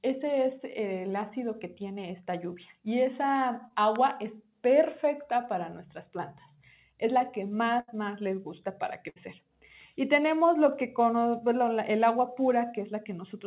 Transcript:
Ese es el ácido que tiene esta lluvia y esa agua es perfecta para nuestras plantas. Es la que más, más les gusta para crecer. Y tenemos lo que el agua pura, que es la que nosotros